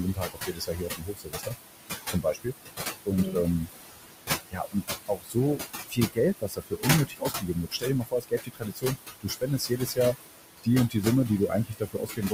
sind wir halt auch jedes Jahr hier auf dem Hof Silvester, zum Beispiel. Und mhm. ähm, ja, und auch so viel Geld, was dafür unnötig ausgegeben wird. Stell dir mal vor, es gäbe die Tradition, du spendest jedes Jahr die und die Summe, die du eigentlich dafür ausgeben